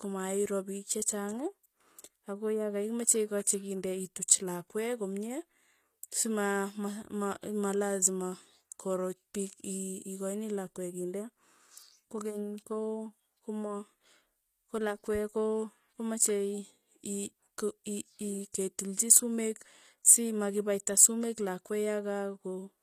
komairo piik che chang, akoi akai ya imache ikachi kinde ituch lakwe komie si ma- ma- maliza koro piik i- i- ikachini lakwe kinde, ko keny ko koma ko lakwe ko machei ii ko ii- ii ketelchi sumek si makipaita sumek lakwe yakako